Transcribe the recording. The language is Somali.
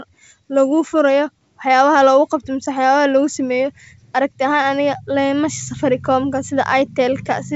lugu furayo waxbaha lugu qabto ama waxbaha lugu sameeyo aragti ahan ani leemasha sidi safaricomla sidi airtelka mise